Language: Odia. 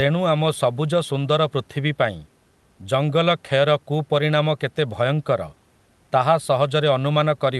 ତେଣୁ ଆମ ସବୁଜ ସୁନ୍ଦର ପୃଥିବୀ ପାଇଁ, ଜଙ୍ଗଲ କ୍ଷୟର କୁପରିଣାମ କେତେ ଭୟଙ୍କର, ତାହା ସହଜରେ ଅନୁମାନ